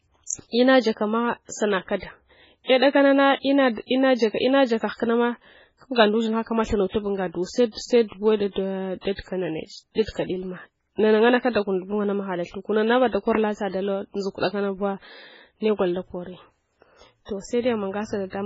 lna jakaa masa nakada eh dakansna ina ina ina jaka ina jaka hukunama kubga nda ushinha kama thanutab unga duwo se se dubuwe daduka daduka dilma nana nganne kadakunma hada thuku nanama nadalkor la tsada luwa nduzk dakanifah negol dakori toh sede amungasa dadamun